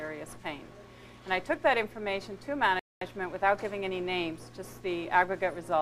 serious pain. And I took that information to management without giving any names, just the aggregate